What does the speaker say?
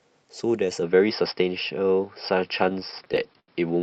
so there's A very substantial chance that IT won't work out